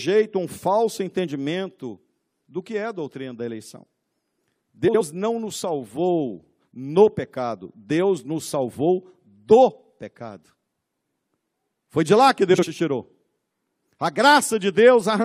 rejeita um falso entendimento do que é a doutrina da eleição. Deus não nos salvou no pecado, Deus nos salvou do pecado. Foi de lá que Deus te tirou. A graça de Deus